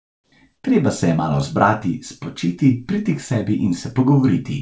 Treba se je malo zbrati, spočiti, priti k sebi in se pogovoriti.